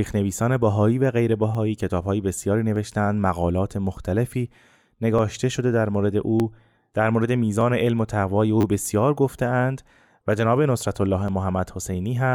نویسان باهایی و غیر باهایی کتابهایی بسیاری نوشتند مقالات مختلفی نگاشته شده در مورد او در مورد میزان علم و تقوای او بسیار گفتهاند و جناب نصرت الله محمد حسینی هم